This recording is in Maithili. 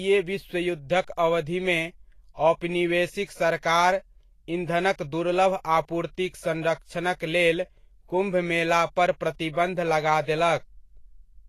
विश्वयुद्धक अवधिमे, औपनिवेशिक सरकार ईंधनक दुर्लभ आपूर्तिक संरक्षणकलेल कुम्भ मेलापर प्रतिबन्ध लगा देलक।